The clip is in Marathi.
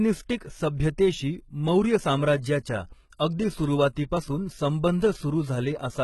हेलेनिस्टिक सभ्यतेशी, मौर्य साम्राज्याच्या अगदी सुरुवातीपासून संबंध सुरू झाले